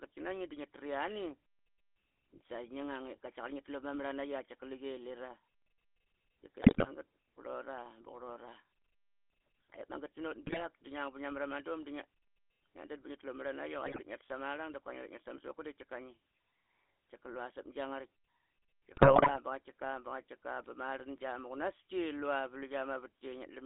ngia triani dasaixi ngingang i katkiakar ngi tlu pama marlanaiqi luye lira dip magat dukurilora bukurlrora ip magatki not biak dingang dingang bingia mara ma dum dingialdan i, itngitlu pama marlan. Rua ngi narlie ngiatas amarlang duqqna iama suku, lua sap gianaritk tkika. rauquva bakatkika bakatkika bamarlangia ma qunastki iama